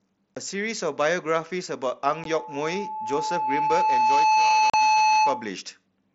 a series of biographies about Ang Yoke Mooi Joseph Grimberg and Joi Chua was recently published